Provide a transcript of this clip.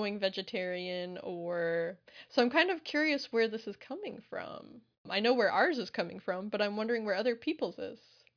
going vegetarian, or. So, I'm kind of curious where this is coming from. I know where ours is coming from, but I'm wondering where other people's is.